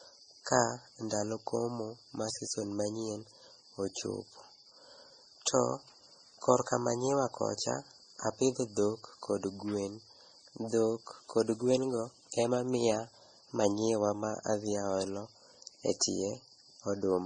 ka ndalo komo mar season manyien ochopo. To korka manyiwa kocha, apidho dhok kod gwen, dhok kod gwen go ema miya manyiwa ma adhi aolo e tie oduma